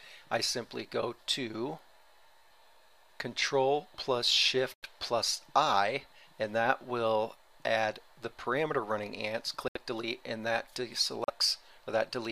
I simply go to control plus shift plus I and that will add the parameter running ants, click delete, and that deselects or that deletes